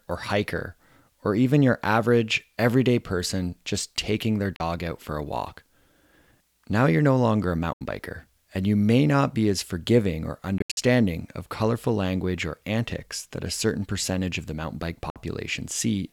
or hiker, or even your average, everyday person just taking their dog out for a walk. Now you're no longer a mountain biker, and you may not be as forgiving or understanding of colorful language or antics that a certain percentage of the mountain bike population see